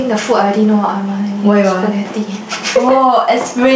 think the food I already know what I want already I want